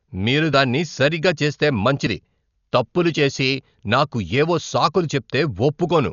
మీరు దాన్ని సరిగ్గా చేస్తే మంచిది. తప్పులు చేసి, నాకు ఏవో సాకులు చెప్తే ఒప్పుకోను.